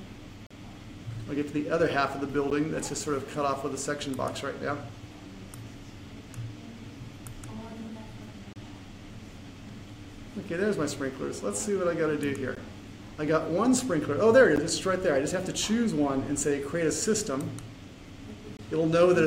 I'll get to the other half of the building that's just sort of cut off with a section box right now. Okay, there's my sprinklers. Let's see what I gotta do here. I got one sprinkler. Oh, there it is, it's right there. I just have to choose one and say create a system. It'll know that